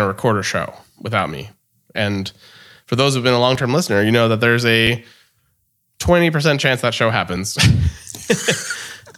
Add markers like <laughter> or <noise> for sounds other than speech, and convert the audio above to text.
to record a show without me. And for those who've been a long term listener, you know that there's a 20% chance that show happens. <laughs>